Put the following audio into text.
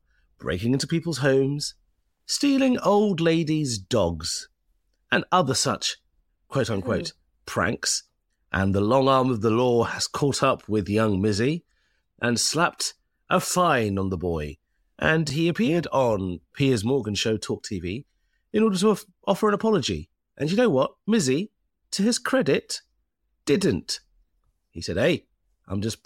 breaking into people's homes, stealing old ladies' dogs, and other such quote unquote hmm. pranks. And the long arm of the law has caught up with young Mizzy and slapped a fine on the boy. And he appeared on Piers Morgan's show Talk TV in order to offer an apology. And you know what? Mizzy, to his credit, didn't. He said, Hey, I'm just